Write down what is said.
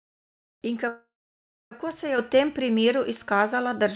In kako se je v tem primeru izkazala